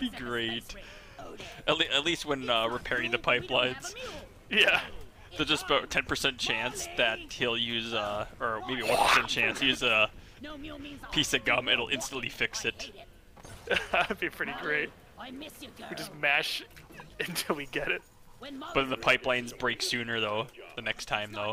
be great. At, le at, least when uh, repairing the pipelines. Yeah. There's just about 10% chance that he'll use, uh, or maybe 1% chance, use uh, a piece of gum, it'll instantly fix it. That'd be pretty great. We just mash until we get it. But the pipelines break sooner though. The next time though.